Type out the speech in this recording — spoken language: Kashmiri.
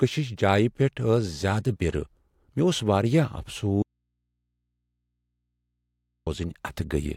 کشش جایہ پٮ۪ٹھ ٲس زیٛادٕ برٕ، مےٚ اوس واریاہ افسوٗس بوزٕنی اتھٕ گٔیہ۔